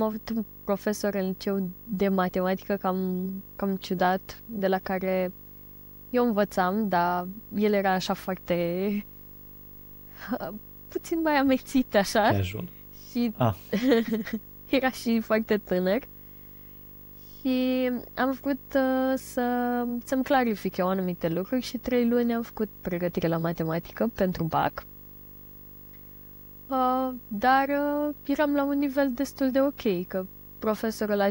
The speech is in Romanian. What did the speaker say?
avut un profesor în liceu de matematică cam, cam ciudat, de la care eu învățam, dar el era așa foarte puțin mai amețit, așa. Și ah. era și foarte tânăr. Și am vrut uh, să, să-mi clarific eu anumite lucruri și trei luni am făcut pregătire la matematică pentru BAC. Uh, dar uh, eram la un nivel destul de ok, că profesorul